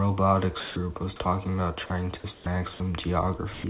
robotics group was talking about trying to snag some geography